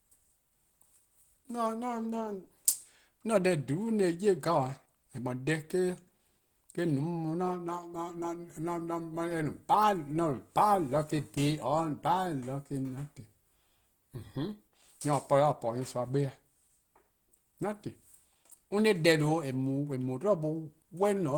se deh :dhulu' 'ye 'gabaa, :eh :mor deh eh-: no 'on :eh no bad luck nothing, :onhu' nyor-a 'tmo-dih nyorsoa sih-dih, nothing, only deh :due' :eh :eh mu-a 'dlu bo, 'on :ne-a